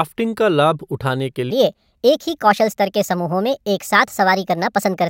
drafting का लाभ उठाने के लिए एक ही कौशल स्तर के समूहों में एक साथ सवारी करना पसंद करते